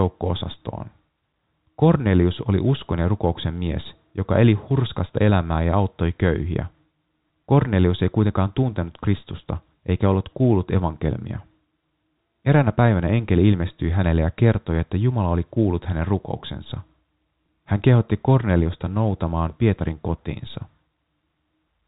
joukkoosastoon. Cornelius oli uskon ja rukouksen mies, joka eli hurskasta elämää ja auttoi köyhiä. Cornelius ei kuitenkaan tuntenut Kristusta eikä ollut kuullut evankelmia. Eräänä päivänä enkeli ilmestyi hänelle ja kertoi, että Jumala oli kuullut hänen rukouksensa. Hän kehotti Korneliusta noutamaan Pietarin kotiinsa.